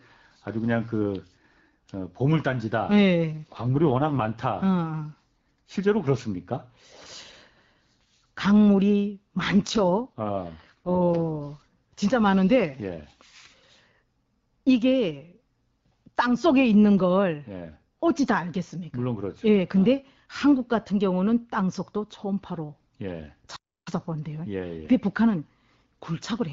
아주 그냥 그 어, 보물단지다. 네. 광물이 워낙 많다. 어. 실제로 그렇습니까? 강물이 많죠. 어, 어 진짜 많은데 예. 이게 땅 속에 있는 걸 예. 어찌 다 알겠습니까? 물론 그렇죠. 예, 근데 아. 한국 같은 경우는 땅 속도 초음파로 예. 찾아본대요. 예, 예. 근데 북한은 굴착을 해야